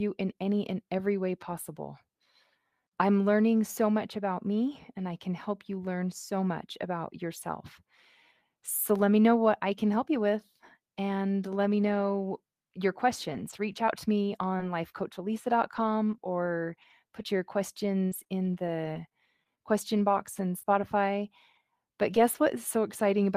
you in any and every way possible. I'm learning so much about me, and I can help you learn so much about yourself. So let me know what I can help you with, and let me know your questions. Reach out to me on lifecoachalisa.com or put your questions in the question box in Spotify. But guess what is so exciting